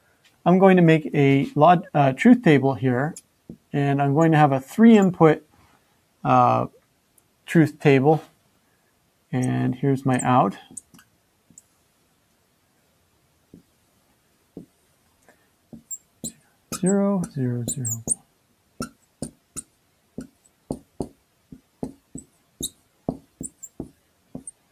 I'm going to make a uh, truth table here and I'm going to have a three input uh, truth table and here's my out. zero zero zero